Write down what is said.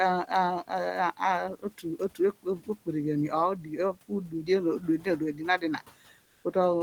obho okpereghiom io duna duna